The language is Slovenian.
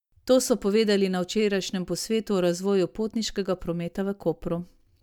To so povedali na včerajšnjem posvetu o razvoju potniškega prometa v Kopru.